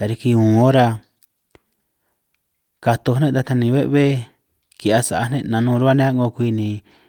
riki uun ora katoj ne' taj ta ni be'e ki'hiaj sa'aj ne', nanun rruhua ne' a'ngo kwi ni